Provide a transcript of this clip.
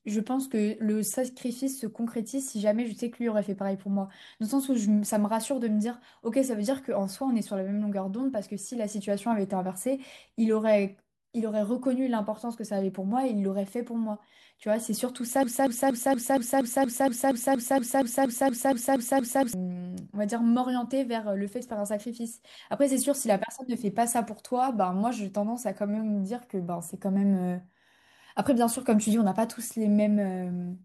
je pense que le sacrifice se concrétise si jamais je sais que lui aurait fait pareil pour moi. Dans le sens où je m- ça me rassure de me dire, ok, ça veut dire qu'en soi, on est sur la même longueur d'onde, parce que si la situation avait été inversée, il aurait, il aurait reconnu l'importance que ça avait pour moi et il l'aurait fait pour moi. Tu vois, c'est surtout ça, me, on va dire, m'orienter vers le fait de faire un sacrifice. Après, c'est sûr, si la personne ne fait pas ça pour toi, ben moi j'ai tendance à quand même me dire que ben c'est quand même. euh, Après, bien sûr, comme tu dis, on n'a pas tous les mêmes, euh,